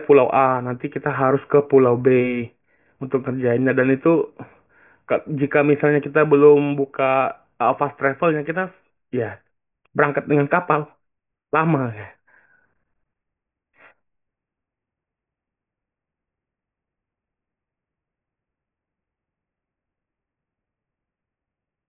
pulau A, nanti kita harus ke pulau B untuk ngerjainnya dan itu ka- jika misalnya kita belum buka uh, fast travelnya kita harus ya berangkat dengan kapal lama.